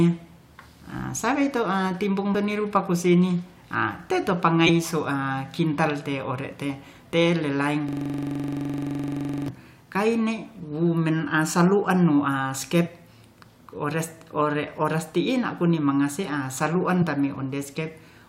a sawe to'a timbung tonirupakus sini a teto pangaiso'a kintal te ore'te telelaeng kaine wumen assalu'an nu'askep ores ore oras ti'in na'puni mangase'an saruan tami ondeskep